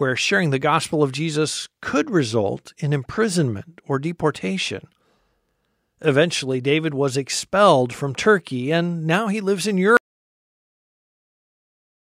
where sharing the gospel of Jesus could result in imprisonment or deportation. Eventually, David was expelled from Turkey, and now he lives in Europe,